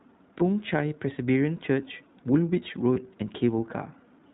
Toong Chai Presbyterian Church Woolwich Road and Cable Car